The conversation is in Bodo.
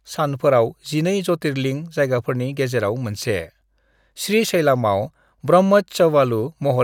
सानफोराव 12 ज्यतिर्लिंग जायगाफोरनि गेजेराव मोनसे, श्रीशैलमआव ब्रह्मोत्सवालू महरै